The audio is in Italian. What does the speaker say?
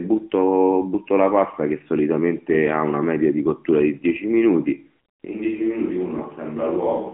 butto, butto la pasta che solitamente ha una media di cottura di 10 minuti e in 10 minuti uno assembla l'uovo.